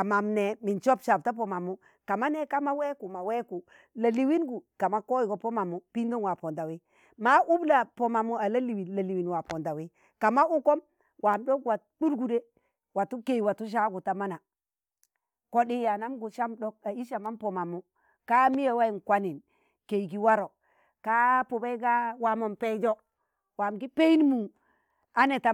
mam ne min sop sab ta pọ mamu ka ma nẹẹka ma weeku, ma wẹẹkụ la'liingu ka ma koygo pọ mamu pindon wa pọndawi, ma ụb la po mamụ a la'liin la'liin wa pọndawi ka ma ukọm waam ɗok, wat kudgude watụ kei watụ sạagu ta mana. Koɗii yanamgu samɗọk a i sama pọ mamu, ka miye wai nkwaniṇ kẹi ki warọ ka pubai, ka wamon paijọ wam ki payin mụu a nee ta